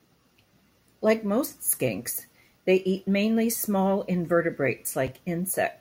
Like most skinks, they eat mainly small invertebrates like insects